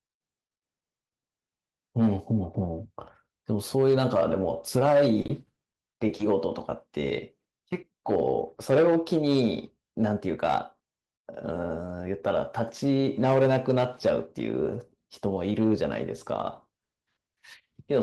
うん、うんん。でもそういうなんか、でも辛い出来事とかって、結構、それを機に、なんていうか、うーん、言ったら立ち直れなくなっちゃうっていう人もいるじゃないですか。けど